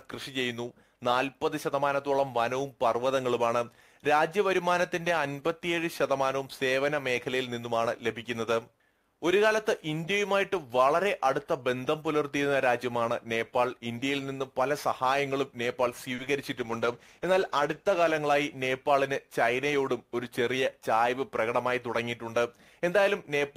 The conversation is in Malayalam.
കൃഷി ചെയ്യുന്നു നാൽപ്പത് ശതമാനത്തോളം വനവും പർവ്വതങ്ങളുമാണ് രാജ്യവരുമാനത്തിന്റെ അൻപത്തിയേഴ് ശതമാനവും സേവന മേഖലയിൽ നിന്നുമാണ് ലഭിക്കുന്നത് ഒരു കാലത്ത് ഇന്ത്യയുമായിട്ട് വളരെ അടുത്ത ബന്ധം പുലർത്തിയിരുന്ന രാജ്യമാണ് നേപ്പാൾ ഇന്ത്യയിൽ നിന്ന് പല സഹായങ്ങളും നേപ്പാൾ സ്വീകരിച്ചിട്ടുമുണ്ട് എന്നാൽ അടുത്ത കാലങ്ങളായി നേപ്പാളിന് ചൈനയോടും ഒരു ചെറിയ ചായ്വ് പ്രകടമായി തുടങ്ങിയിട്ടുണ്ട് എന്തായാലും